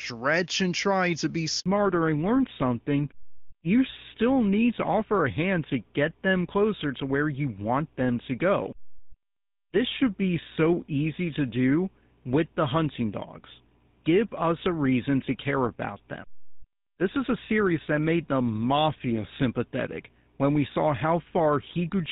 stretch and try to be smarter and learn something, you still need to offer a hand to get them closer to where you want them to go. This should be so easy to do with the hunting dogs give us a reason to care about them. This is a series that made the Mafia sympathetic when we saw how far Higuchi